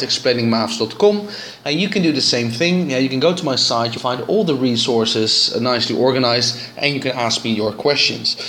explainingmaths.com and you can do the same thing yeah, you can go to my site you'll find all the resources uh, nicely organized and you can ask me your questions